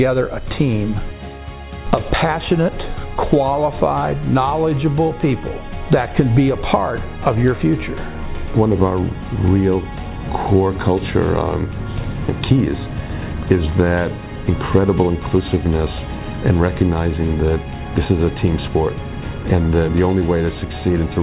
together a team of passionate, qualified, knowledgeable people that can be a part of your future one of our real core culture um, keys is that incredible inclusiveness and recognizing that this is a team sport and that the only way to succeed and to